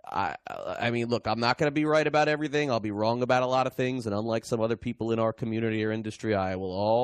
I, I mean, look, I'm not going to be right about everything. I'll be wrong about a lot of things. And unlike some other people in our community or industry, I will